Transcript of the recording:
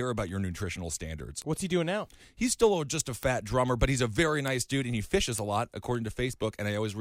about your nutritional standards. What's he doing now? He's still just a fat drummer, but he's a very nice dude and he fishes a lot, according to Facebook. And I always